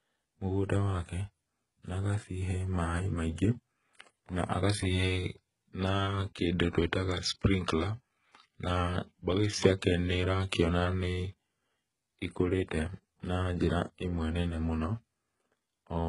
mũgũnda wake, na agacihe maĩ maingĩ, na agacihe na kĩndũ twĩtaga sprinkler na mbegũ ici ciake nĩũrakĩona nĩ ikũrĩte, na njĩra ĩmwe nene mũno, o